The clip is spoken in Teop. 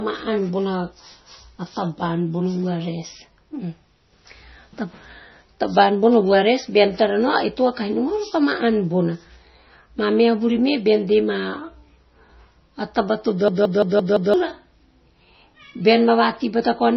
ma ann bona a taba`an bono vua rais. A taba`an bona vua rais be toa kahi tara bona ore pa noma ore pa ma ann bona. Memahu vuvi me bean dema o taba to dao pehuva, bean vati bata koa nom